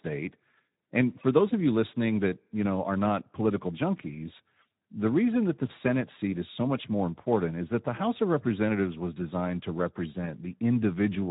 state. And for those of you listening that, you know, are not political junkies, the reason that the Senate seat is so much more important is that the House of Representatives was designed to represent the individual